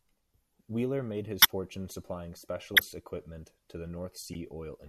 Wheeler made his fortune supplying specialist equipment to the North Sea oil